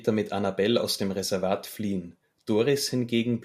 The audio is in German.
mit Annabelle aus dem Reservat fliehen, Doris hingegen